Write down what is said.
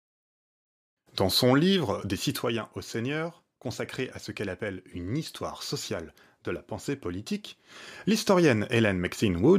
Dans son livre Des citoyens au Seigneur, consacré à ce qu'elle appelle une histoire sociale de la pensée politique, l'historienne Hélène Maxine Wood